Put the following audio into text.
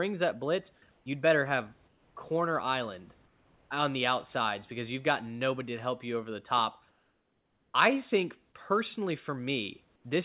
brings that blitz, you'd better have corner island on the outsides because you've got nobody to help you over the top. I think personally for me, this